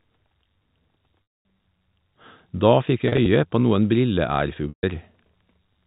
Da fikk jeg øye på noen brilleærfugler.